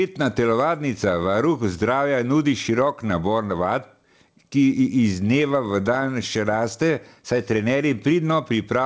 telovadnica Varuh zdravja nudi širok nabor vadb, ki iz dneva v dan še raste, saj trenerji pridno pripravljajo